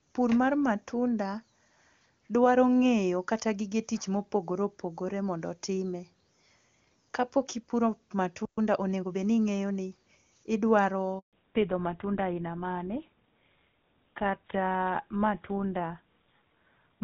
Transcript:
Pur mar matunda dwaro ng'eyo kata gige tich mopogore opogore mondo otime. Kapok ipuro matunda onego obed ni ing'eyo ni idwaro pidho matunda aina mane, kata matunda